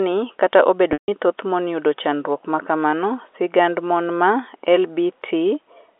ni, "Kata obedo ni thoth mon yudo chandruok ma kamano, sigand mon ma LBT